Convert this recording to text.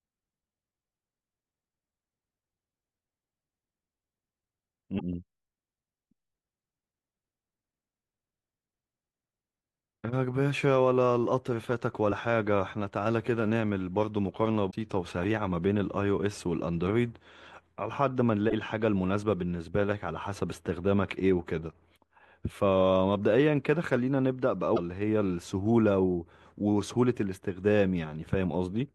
مم. يا باشا ولا القطر فاتك ولا حاجة احنا تعالى كده نعمل برضو مقارنة بسيطة وسريعة ما بين الاي او اس والاندرويد على حد ما نلاقي الحاجة المناسبة بالنسبة لك على حسب استخدامك ايه وكده فمبدئيا كده خلينا نبدأ بأول اللي هي السهولة و... وسهولة الاستخدام يعني فاهم قصدي